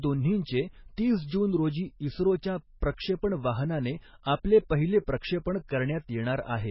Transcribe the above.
दोन्हींचे तीस जून रोजी इस़्रोच्या प्रक्षेपण वाहनाने आपले पहिले प्रक्षेपण करण्यात येणार आहे.